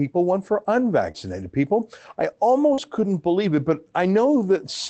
people, one for unvaccinated people. I almost couldn't believe it, but I know that